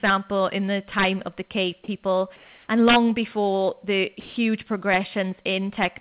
example, in the time of the cave people, and long before the huge progressions in